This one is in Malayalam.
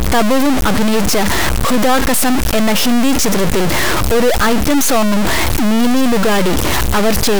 തബുവും അഭിനയിച്ച ഖുദാ കസം എന്ന ഹിന്ദി ചിത്രത്തിൽ ഒരു ഐറ്റം സോങ്ങും (നീലി ലുഗാഡി) അവർ ചെയ്തു.